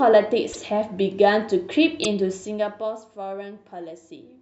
politics has begun to creep into Singapore's foreign policy